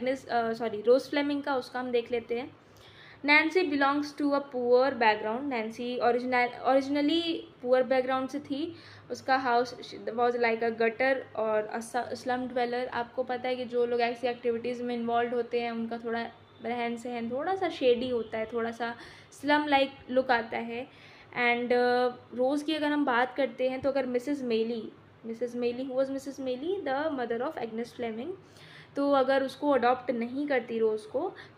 Agnes sorry रोज Fleming का उसका हम देख लेते हैं Nancy belongs to a poor background Nancy original originally poor background से थी उसका house was like a gutter और स्लम ड्वेलर आपको पता है कि जो लोग ऐसी एक्टिविटीज़ में इन्वॉल्व होते हैं उनका थोड़ा रहन सहन थोड़ा सा शेडी होता है थोड़ा सा स्लम लाइक लुक आता है एंड uh, रोज़ की अगर हम बात करते हैं तो अगर Mrs Maylie Mrs Maylie who was Mrs Maylie the mother of Agnes Fleming तो अगर उसको अडॉप्ट नहीं करती रोज़ को